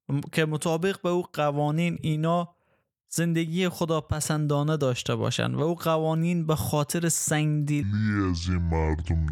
که مطابق به او قوانین اینا زندگی خدا پسندانه داشته باشند و او قوانین به خاطر سنگدیلی از این مردم